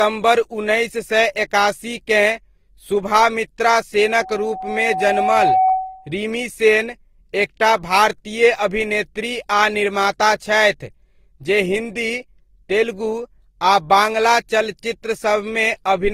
सितम्बर उन्नैस सए एकासीकेँ, सुभामित्रा सेनक रूपमे जनमल, रिमी सेन, एक टा भारतीय अभिनेत्री आ निर्माता छथि, जे हिन्दी, तेलुगु, आ बाङ्ग्ला चलचित्रसबमे अभिनय